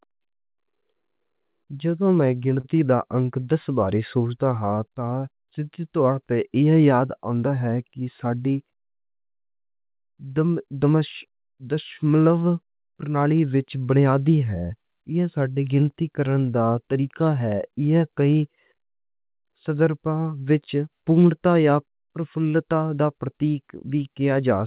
جدوں میں گنتی دا انک دس بارے سوچدا ہاں۔ تاں سدھے طور تے ایہ یاد آؤندا ہے۔ کہ ساڈی دماغی دشملی پرنالی وچ بنیادی ہے۔ ایہ ساڈی گنتی کرنے دا طریقہ ہے۔ ایہ کئی سُکھالا وچ پُورنتا یا پرفُلتا دا پرتیک وی کیتا جا